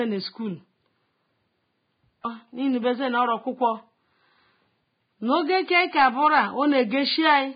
zena school be zen oro okuku nu oga ka bora onne ga shai mop